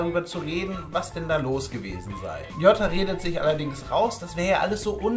darüber zu reden, was denn da los gewesen sei. Jotta redet sich allerdings raus, das wäre ja alles so